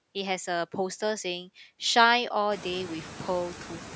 it has a poster saying shine all day with pearl toothpaste